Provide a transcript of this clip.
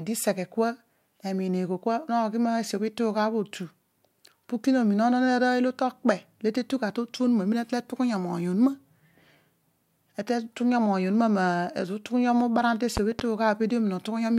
eedi iseghe kua eniin eghol kua noghi meesi bho ituugha bho otu kimminon arooy olo tokpe olo tetu gha to otu etuughumiom awuny obho